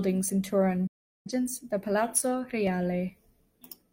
buildings in Turin, instance the Palazzo Reale.